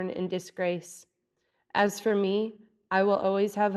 and disgrace. As for me, I will always have